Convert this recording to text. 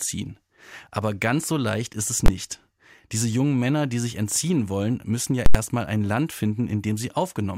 entziehen. Aber ganz so leicht ist es nicht. Diese jungen Männer, die sich entziehen wollen, müssen ja erstmal ein Land finden, in dem sie aufgenommen